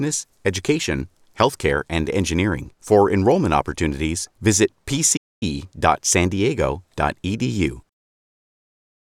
business, education, healthcare, and engineering. For enrollment opportunities, visit pce.sandiego.edu.